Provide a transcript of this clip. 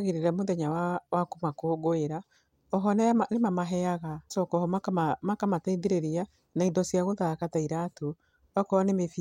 mũthenya wa kũmakũngũĩra. O ho nĩ mamaheaga magacoka o ho makamateithĩrĩria na indo cia gũthaka ta iratũ. Okorwo nĩ mĩbira